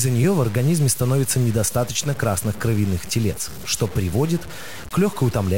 из-за нее в организме становится недостаточно красных кровяных телец, что приводит к легкой